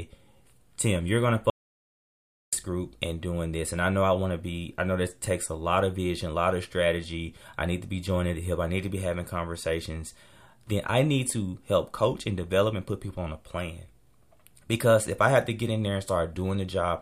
Tim, you're going to focus this group and doing this. And I know I want to be, I know this takes a lot of vision, a lot of strategy. I need to be joining the hip. I need to be having conversations. Then I need to help coach and develop and put people on a plan. Because if I have to get in there and start doing the job